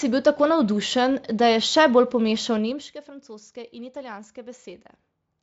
je bil tako navdušen, da je še bolj pomešal nemške, francoske in italijanske besede.